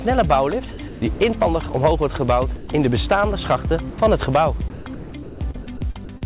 snelle bouwlift die inpandig omhoog wordt gebouwd in de bestaande schachten van het gebouw.